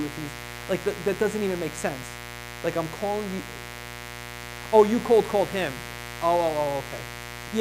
if he's, like, th that doesn't even make sense. Like, I'm calling you. Oh, you cold called him. Oh, oh, oh, okay.